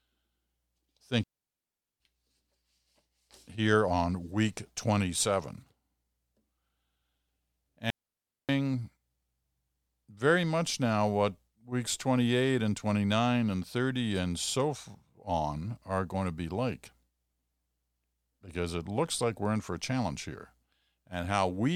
thinking here on week 27 and wondering very much now what weeks 28 and 29 and 30 and so on are going to be like because it looks like we're in for a challenge here and how we